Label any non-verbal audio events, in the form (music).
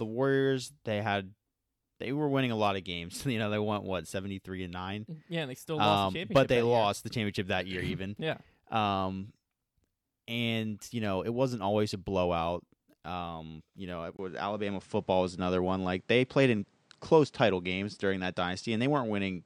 Warriors, they had they were winning a lot of games. (laughs) you know, they went what seventy three and nine. Yeah, and they still lost. Um, the but they lost year. the championship that year, even. (laughs) yeah. Um, and you know, it wasn't always a blowout. Um, you know, Alabama football was another one. Like they played in close title games during that dynasty, and they weren't winning